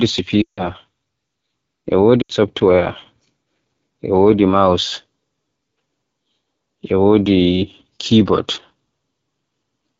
spika, e wodi softuwaya, e wodi maws, e wodi kinod.